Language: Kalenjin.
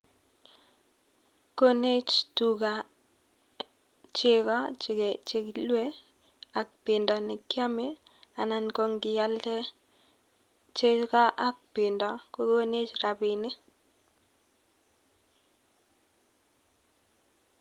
Konech tuka cheko chekilue ak bendo nekiome anan ko ng'ialde cheko ak bendo kokonech rabinik.